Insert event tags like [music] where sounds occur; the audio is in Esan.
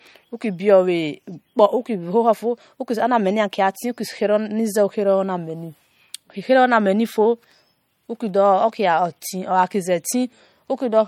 uki bio bheran [hesitation] uki muo bhe nu mel ni oki gha til okize tiluki do